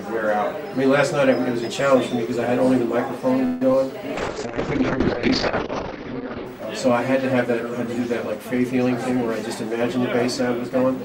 to wear out. I mean, last night it was a challenge for me because I had only the microphone going, and I couldn't hear the bass that well. So I had to have that, I had to do that like faith healing thing where I just imagined the bass sound was going